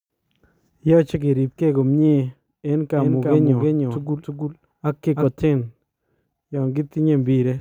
Yache keribkee komyee en kamugeenyon tukul ak kekoteen yankitinyee mbireet